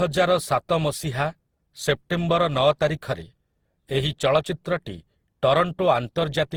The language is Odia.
ଦୁଇହଜାରସାତ ମସିହା ସେପ୍ଟେମ୍ବର ନଅ ତାରିଖରେ ଏହି ଚଳଚ୍ଚିତ୍ରଟି ଟରଣ୍ଟୋ ଆନ୍ତର୍ଜାତିକ